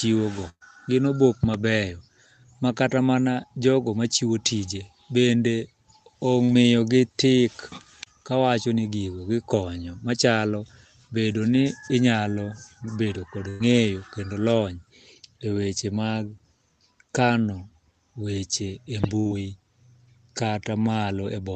chiwo go, gin obok mabeyo, ma kata mana jogo machiwo tije bende omiyo gi tick, kawacho ni gigo gikonyo. Machalo bedo ni inyalo bedo kod ngéyo, kod lony e weche mag kano weche e mbui, kata malo e